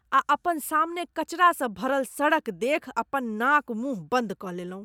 आ अपन सामने कचरासँ भरल सड़क देखि अपन नाक मुँह बन्द कऽ लेलहुँ।